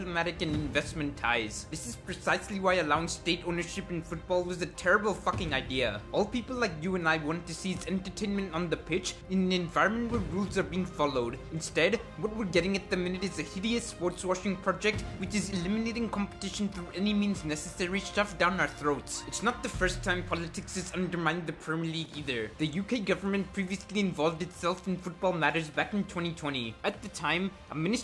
diplomatic and investment ties. This is precisely why allowing state ownership in football was a terrible fucking idea. All people like you and I want to see is entertainment on the pitch in an environment where rules are being followed. Instead, what we're getting at the minute is a hideous sports washing project which is eliminating competition through any means necessary shoved down our throats. It's not the first time politics is undermined the Premier League either. The UK government previously involved itself in football matters back in 2020. At the time, a minister